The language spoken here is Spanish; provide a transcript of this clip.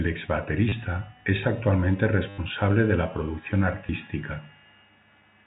ex baterista, es actualmente responsable de la producción artística.